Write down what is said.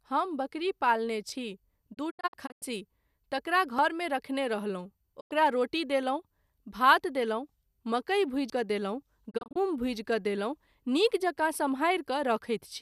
हम बकरी पालने छी, दूटा खस्सी, तकरा घरमे रखने रहलहुँ, ओकरा रोटी देलहुँ, भात देलहुँ, मकइ भुजि कऽ देलहुँ, गहूँम भुजि कऽ देलहुँ, नीक जकाँ सम्हारि कऽ रखैत